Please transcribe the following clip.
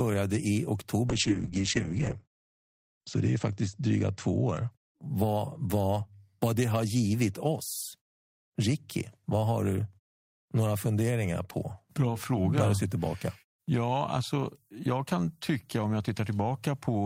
började i oktober 2020. Så det är faktiskt dryga två år. Vad, vad, vad det har givit oss. Ricky, vad har du några funderingar på? Bra fråga. Där du ser tillbaka. Ja, alltså, jag kan tycka om jag tittar tillbaka på